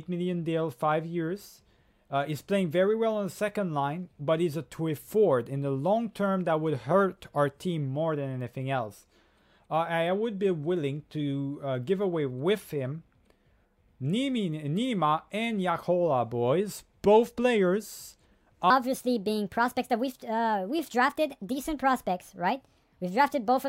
million deal, five years. Uh, he's playing very well on the second line, but he's a 2 forward. In the long term, that would hurt our team more than anything else. Uh, I, I would be willing to give away with him Nimi, Nima and Yakola boys, both players obviously being prospects that we've uh, we've drafted decent prospects, right? We've drafted both